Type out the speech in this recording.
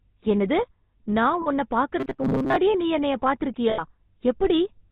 என்னது, நான் உன்ன பார்க்கிறதுக்கு முன்னாடியே நீ என்னைய பார்த்திருக்கியா! எப்படி!